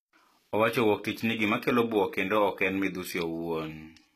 Owacho Wuoktich ni gimakelo buok kendo ok en midhusi owuon,